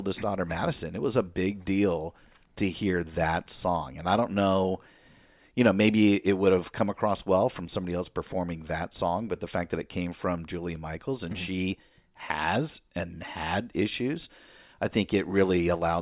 oldest daughter, Madison. It was a big deal to hear that song. And I don't know you know, maybe it would have come across well from somebody else performing that song, but the fact that it came from Julia Michaels and mm-hmm. she has and had issues. I think it really allowed